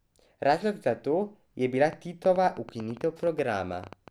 Razlog za to je bila Titova ukinitev programa.